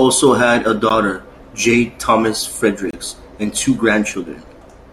also had a daughter, Jade Thompson-Fredericks, and two grandchildren.